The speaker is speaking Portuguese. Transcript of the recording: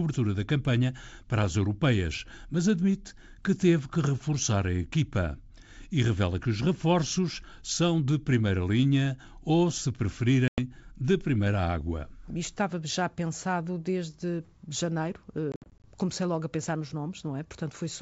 cobertura da campanha para as europeias, mas admite que teve que reforçar a equipa e revela que os reforços são de primeira linha ou, se preferirem, de primeira água. Isto estava já pensado desde janeiro. Eh, comecei logo a pensar nos nomes, não é? Portanto, foi só